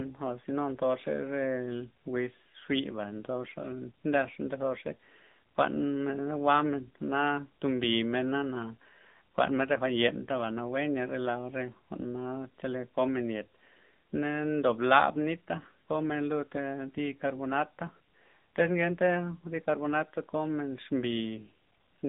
ozyno ntoxey re wiz xbiba', ntoxey nda xa' nde zoxey, kuan men na jwa'men. na tombimen' na' kuan men re jwa'n ta yentaba'. nawe nya re laa ree jwa'na chele komen yet, na ndob labla' nita' komen lud di karbonata' tez ngenta' di karbonat za komen xbi